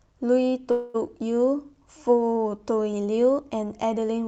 Lui Tuck Yew Foo Tui Liew and Adelene